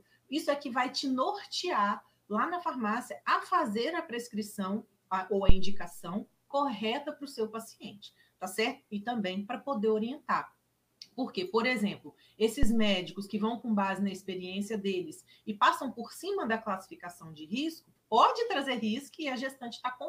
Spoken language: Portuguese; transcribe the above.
isso é que vai te nortear lá na farmácia a fazer a prescrição a, ou a indicação correta para o seu paciente, tá certo? E também para poder orientar. Porque, por exemplo, esses médicos que vão com base na experiência deles e passam por cima da classificação de risco, pode trazer risco e a gestante está